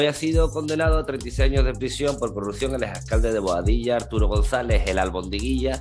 ha sido condenado a 36 años de prisión por corrupción el alcalde de Boadilla, Arturo González, el albondiguilla,